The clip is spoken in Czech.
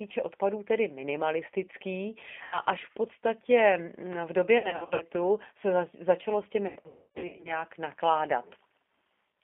týče odpadů, tedy minimalistický až v podstatě mm, v době neolitu se začalo s těmi odpady nějak nakládat.